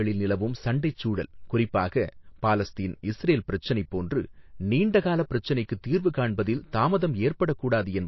நிலவும் சண்டைச்சூழல் குறிப்பாக பாலஸ்தீன், இஸ்ரேல் பிரச்சினைப் போன்று நீண்ட கால பிரச்சினைக்கு தீர்வு காண்பதில் தாமதம் ஏற்பட கூடாது